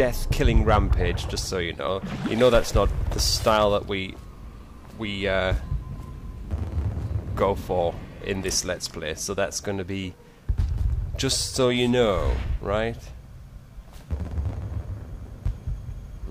death-killing rampage, just so you know. You know that's not the style that we... we, uh go for in this Let's Play. So that's going to be just so you know, right?